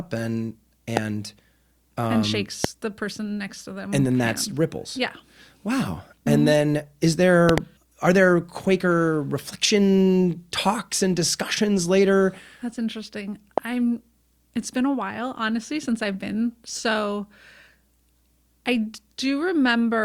up and and um, and shakes the person next to them and then that's hand. ripples yeah wow mm-hmm. and then is there are there quaker reflection talks and discussions later that's interesting i'm it's been a while honestly since i've been so i do remember